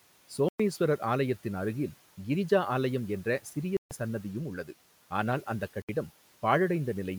சோமேஸ்வரர் ஆலயத்தின் அருகில் கிரிஜா ஆலயம் என்ற சிறிய சன்னதியும் உள்ளது, ஆனால் அந்தக் கட்டிடம் பாழடைந்த நிலையில்